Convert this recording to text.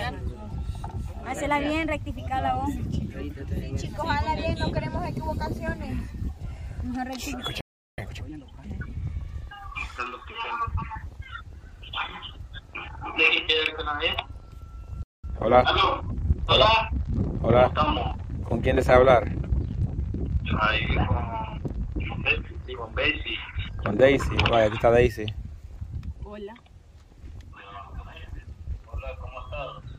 Hacela bien, rectifica la voz. Chicos, hazla bien, no queremos equivocaciones. No Escuchen, escuchen. Hola. Hola. Hola. ¿Con quién les hablar? Ay, con, con Bessie. Con Daisy. Vaya, aquí está Daisy. Hola. Hola, ¿cómo estás?